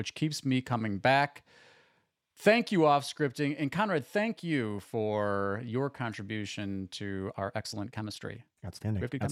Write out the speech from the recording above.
which keeps me coming back. Thank you, Off Scripting. And Conrad, thank you for your contribution to our excellent chemistry. Outstanding. we have good chemistry?